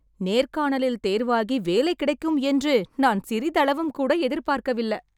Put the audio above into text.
நேர்காணலில் தேர்வாகி வேலை கிடைக்கும் என்று நான் சிறிதளவும் கூட எதிர்பார்க்கவில்ல